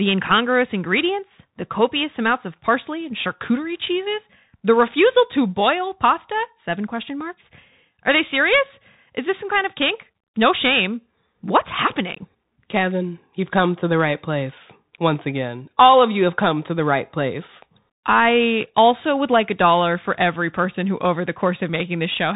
The incongruous ingredients, the copious amounts of parsley and charcuterie cheeses, the refusal to boil pasta? Seven question marks. Are they serious? Is this some kind of kink? No shame. What's happening? Kevin, you've come to the right place once again. All of you have come to the right place. I also would like a dollar for every person who, over the course of making this show,